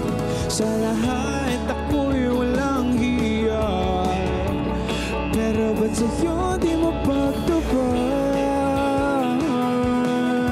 kahit ako'y walang hiya Pero ba't sa'yo di mapagtapos?